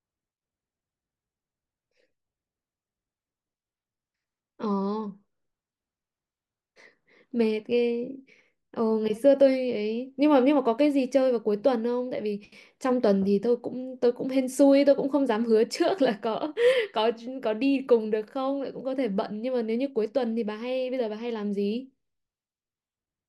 ờ mệt ghê ồ ngày xưa tôi ấy nhưng mà nhưng mà có cái gì chơi vào cuối tuần không tại vì trong tuần thì tôi cũng tôi cũng hên xui tôi cũng không dám hứa trước là có có có đi cùng được không lại cũng có thể bận nhưng mà nếu như cuối tuần thì bà hay bây giờ bà hay làm gì